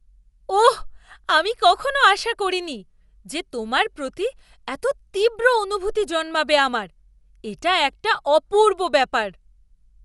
ওঃ! আমি কখনও আশা করিনি যে তোমার প্রতি এত তীব্র অনুভূতি জন্মাবে আমার। এটা একটা অপূর্ব ব্যাপার।